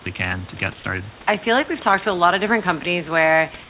can to get started i feel like we've talked to a lot of different companies where